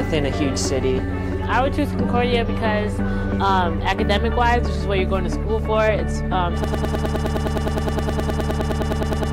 within a huge city. I would choose Concordia because um, academic-wise, which is what you're going to school for, it's um, something